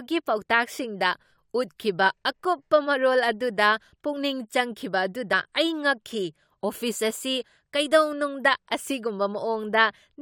ꯄꯥꯎꯇꯥꯛꯁꯤꯡꯗ ꯎꯠꯈꯤꯕ ꯑꯀꯨꯞꯄ ꯃꯔꯣꯜ ꯑꯗꯨꯗ ꯄꯨꯛꯅꯤꯡ ꯆꯪꯈꯤꯕ ꯑꯗꯨꯗ ꯑꯩ ꯉꯛꯈꯤ꯫ ꯑꯣꯐꯤꯁ ꯑꯁꯤ ꯀꯩꯗꯧꯅꯨꯡꯗ ꯑꯁꯤꯒꯨꯝꯕ ꯃꯑꯣꯡꯗ